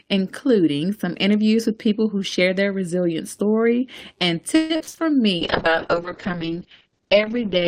including some interviews with people who share their resilient story and tips from me about overcoming everyday